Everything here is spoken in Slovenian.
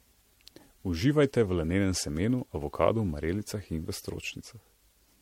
Uživajte v lanenem semenu, avokadu, marelicah in v stročnicah.